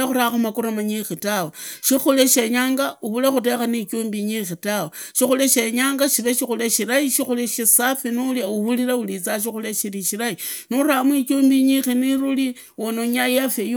kanakhu magura manyighi tawe, shikhulia shenyanga uvule kudekha ni ijumbi inyikhi tawe, shikhulia shenyanga shivee shikhulia shilai, shikhulia shisafi nuria uhulila urizanga shikhulia shiri shirai, nyarakhu ifundi inyingi niruri uononya